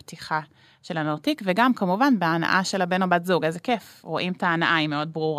בפתיחה של הנרתיק, וגם כמובן בהנאה של הבן או בת זוג, איזה כיף, רואים את ההנאה, היא מאוד ברורה.